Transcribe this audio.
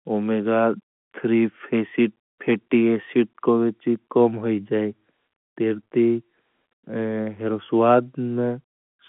omega three फेटी ऐसिट को बेची कम होई जाए तेर ती एरमा सुआदन